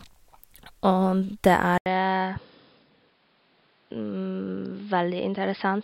Og det er veldig interessant